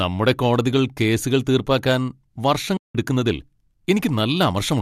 നമ്മുടെ കോടതികൾ കേസുകൾ തീർപ്പാക്കാൻ വർഷങ്ങളെടുക്കുന്നതിൽ എനിക്ക് നല്ല അമർഷമുണ്ട്.